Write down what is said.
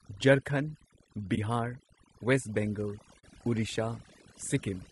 Jharkhand Bihar West Bengal Orissa Sikkim